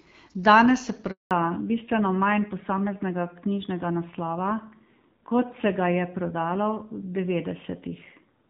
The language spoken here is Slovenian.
Danes se proda bistveno manj posameznega knjižnega naslova, kot se ga je prodalo v devetdesetih.